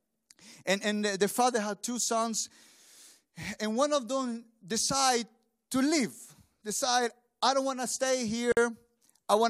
Yeah. And, and the father had two sons. And one of them decide to leave. Decide, I don't want to stay here. I want